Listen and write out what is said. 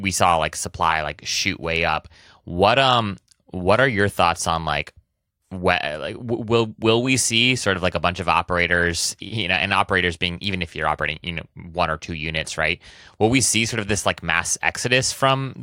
we saw like supply like shoot way up. What um what are your thoughts on like what, like will will we see sort of like a bunch of operators you know and operators being even if you're operating you know one or two units right will we see sort of this like mass exodus from